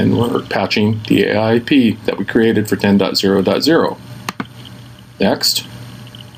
And we're patching the AIP that we created for 10.0.0. Next,